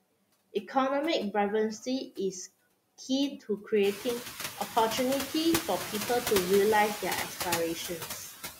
economic vibrancy is key to creating opportunity for people to realise their aspirations